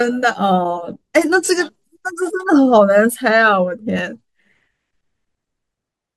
真的哦，哎，那这个 那这真的好难猜啊！我天，